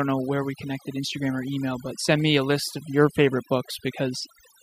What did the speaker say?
don't know where we connected, Instagram or email, but send me a list of your favorite books because